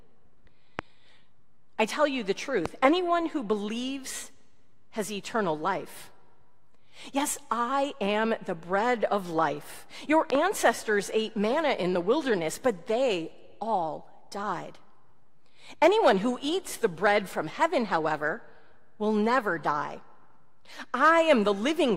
I tell you the truth anyone who believes has eternal life. Yes, I am the bread of life. Your ancestors ate manna in the wilderness, but they all died. Anyone who eats the bread from heaven, however, will never die. I am the living